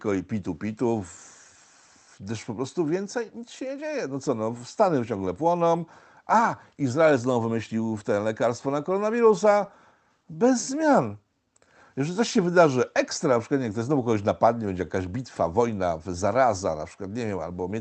i Pitu Pitu, gdyż po prostu więcej nic się nie dzieje. No co, no, Stany ciągle płoną, a Izrael znowu wymyślił w ten lekarstwo na koronawirusa bez zmian. Jeżeli coś się wydarzy ekstra, na przykład nie, ktoś znowu kogoś napadnie, będzie jakaś bitwa, wojna, zaraza, na przykład, nie wiem, albo mnie